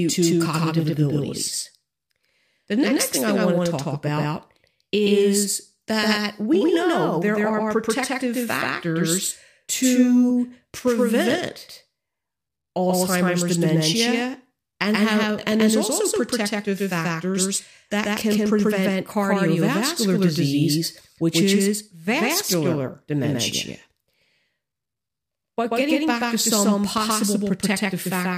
to cognitive abilities. The next thing I want to talk about is that we know there are protective factors to prevent Alzheimer's dementia and how and there's also protective factors that can prevent cardiovascular disease which is vascular dementia. But getting back to some possible protective